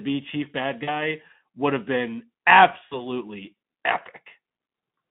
be chief bad guy would have been absolutely epic.